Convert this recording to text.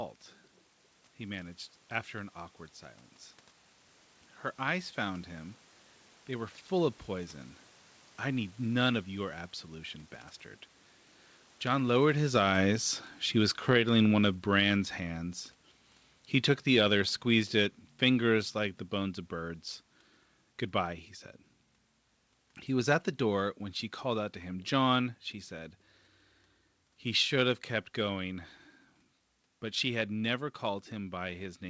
fault, he managed after an awkward silence. Her eyes found him. They were full of poison. I need none of your absolution, bastard. John lowered his eyes. She was cradling one of Bran's hands. He took the other, squeezed it, fingers like the bones of birds. Goodbye, he said. He was at the door when she called out to him. John, she said. He should have kept going, but she had never called him by his